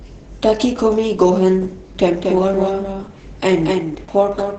Takikomi Gohan Tempura and Pork